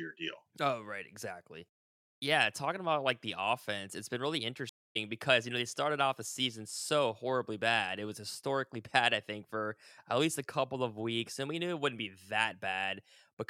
year deal. Oh right, exactly. Yeah, talking about like the offense, it's been really interesting because you know they started off the season so horribly bad. It was historically bad, I think, for at least a couple of weeks, and we knew it wouldn't be that bad. But